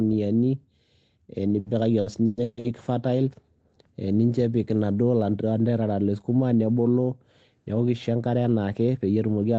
kuniyiani nipikaki osunyai fatail nicho epik ilanterera lesukuma nebukoki engare enaake